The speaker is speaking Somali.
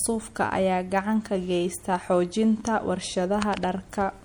suufka ayaa gacan ka geysta xoojinta warshadaha dharka.